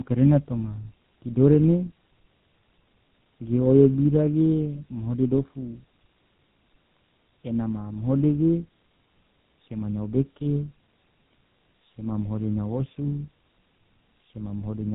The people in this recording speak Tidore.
karena toma tidore ne ge oyo bira ge mahode dofu, ene mahode ge sema nyao beke, sema mahode nyao osu, sema mahode